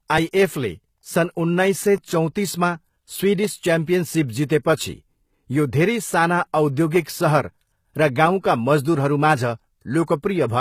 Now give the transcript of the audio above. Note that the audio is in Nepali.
आइएफले सन् उन्नाइस सय चौँतिसमा स्विडिस च्याम्पियनसिप जितेपछि, यो धेरै साना औद्योगिक सहर र गाउँका मजदुरहरूमाझ लोकप्रिय